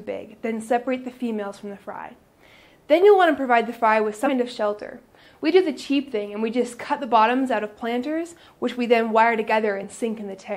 big, then separate the females from the fry. Then you'll want to provide the fry with some kind of shelter. We do the cheap thing and we just cut the bottoms out of planters, which we then wire together and sink in the